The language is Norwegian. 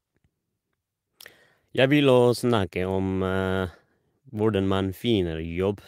Jeg vil å snakke om hvordan man finner jobb